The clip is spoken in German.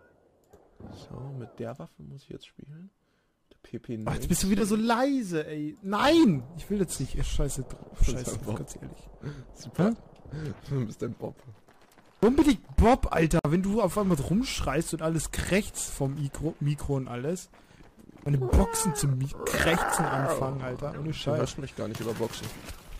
So, mit der Waffe muss ich jetzt spielen. Der PP9. Ach, jetzt bist du wieder so leise, ey. Nein! Ich will jetzt nicht. Scheiße drauf. Scheiße drauf, ganz ehrlich. Super. Du bist ein Bob. Unbedingt Bob, Alter. Wenn du auf einmal rumschreist und alles krächzt vom Mikro, Mikro und alles. Meine Boxen zum Mi Krächzen anfangen, Alter. Ohne Scheiße. Du mich gar nicht über Boxen.